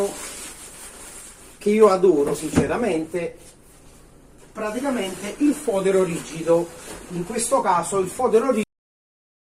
che io adoro sinceramente praticamente il fodero rigido, in questo caso il fodero